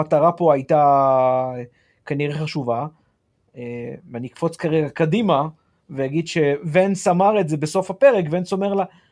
פה הייתה אה, כנראה חשובה, אה, ואני אקפוץ כרגע קדימה, ואגיד שוונס אמר את זה בסוף הפרק, וונס אה, אומר לה,